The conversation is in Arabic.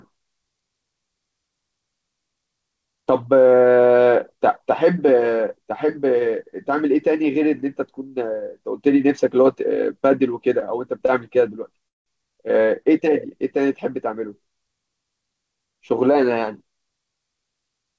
طب آه، ت- تحب آه، تحب آه، تعمل ايه تاني غير ان انت تكون آه، انت قلت لي نفسك اللي هو ت- آه، بادل وكده او انت بتعمل كده دلوقتي آه، ايه تاني ايه تاني تحب تعمله شغلانه يعني